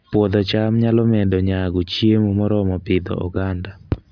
Puodho cham nyalo medo nyago chiemo moromo Pidhoo oganda